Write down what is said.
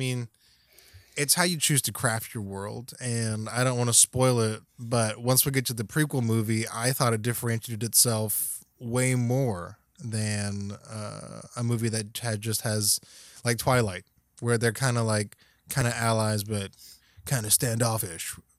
mean, it's how you choose to craft your world, and I don't want to spoil it, but once we get to the prequel movie, I thought it differentiated itself way more than uh, a movie that had just has like Twilight, where they're kind of like kind of allies but kind of standoffish.